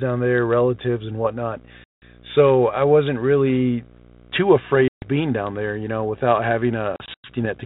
down there, relatives and whatnot. So I wasn't really too afraid being down there, you know, without having a, a safety net to